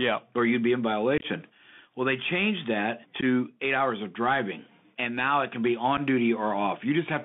Yeah. Or you'd be in violation. Well, they changed that to eight hours of driving. And now it can be on duty or off. You just have